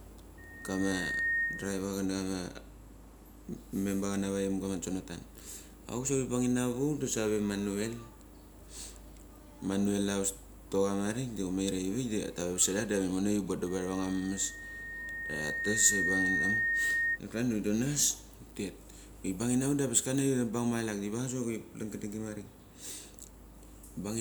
Kama draiva chenama memba chenema avaim ga ma Jonathan. Auk sa huri bangi navuk da savema Manuel. Manuel ava stoacha marik da humeir avik da tamerimon da tiboden arava mesmes dara tes ibanginam Kulekeh da huri donas hutet. Huri bangi nama da angabas klania huri bang machelek sok huri pleng, kedengi marik. Huri bangina